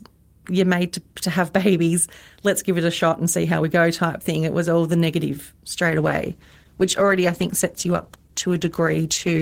you're made to, to have babies, let's give it a shot and see how we go type thing. It was all the negative straight away which already I think sets you up to a degree to